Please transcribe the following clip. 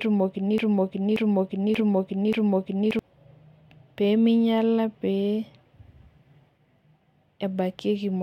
peetumokini pee ningiala pee ebakieki